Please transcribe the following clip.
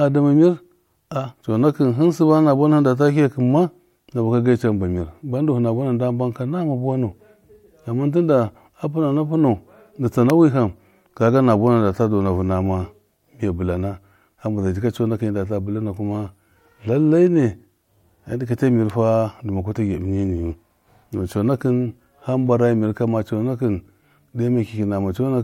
a dama mrri cɔnakɨn hɨn sɨbana buwana hɨn data kiya kɨmma na bɨkage cani ba mir bandu hɨna buwana nda mbanika nama buwarisu dɔmin tinda a pɨnana pɨnau dɨ tsana wiham kaga na buwana na data dɔna vɨna ma mi bṫlana hamba zai jika cɔnakɨn midata bɨlana kirma lallai ne a dingi ta mirfa dɨma kudɨ gyabi niniyu, dɔn cɔnakɨn hamba ra mir kama cɔnakɨn de makyaki nama conakṫn